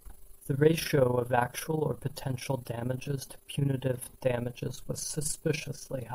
The ratio of actual or potential damages to punitive damages was suspiciously